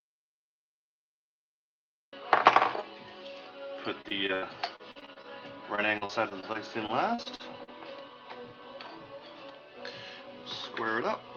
put the uh, right angle side of the vise in last. Square it up.